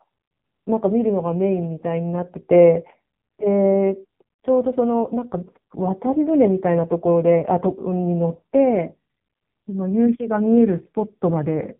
なんか見るのがメインみたいになってて、で、ちょうどその、なんか渡り船みたいなところで、あ、と、に乗って、今夕日が見えるスポットまで